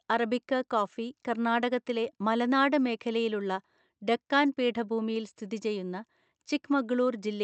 arabica coffee കർണ്ണാടകത്തിലെ മലനാട് മേഖലയിലുള്ള ഡക്കാൻ പീഠഭൂമിയിൽ സ്ഥിതിചെയ്യുന്ന ചിക്മഗ്ളൂർ ജില്ലയിൽ